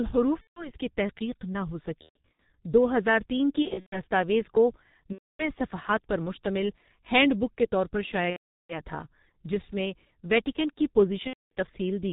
الحروف اس کی تحقیق نہ ہوسکی دو ہزار تین کی اس دستاویز کو صفحات پر مشتمل ہینڈ بک کے طور پر شائع تھا جس میں ویٹیکن کی پوزیشن تفصیل دی